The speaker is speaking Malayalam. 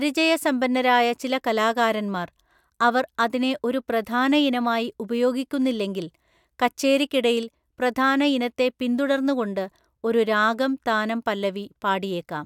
പരിചയസമ്പന്നരായ ചില കലാകാരന്മാർ, അവർ അതിനെ ഒരു പ്രധാനഇനമായി ഉപയോഗിക്കുന്നില്ലെങ്കിൽ, കച്ചേരിക്കിടയിൽ പ്രധാന ഇനത്തെ പിന്തുടർന്നുകൊണ്ട് ഒരു രാഗംതാനംപല്ലവി പാടിയേക്കാം.